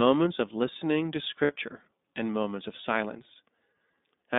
moments of listening to Scripture and moments of silence. I